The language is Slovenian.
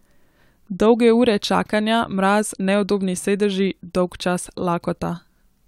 Dolge ure čakanja, mraz, neudobni sedeži, dolgčas, lakota ...